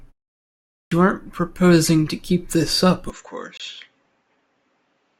you aren't proposing to keep this up, of course?